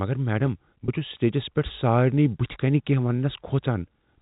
مگر میڈم، بہٕ چُھس سٹیجس پیٹھ سارنٕے بٕتھہِ کَنۍ کینہہ ونٛنس کھوژان۔